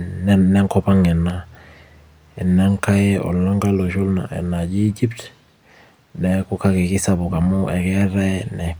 ang ena. Enenkae olosho naji Egypt, neeku kake kisapuk amu ekeetae ene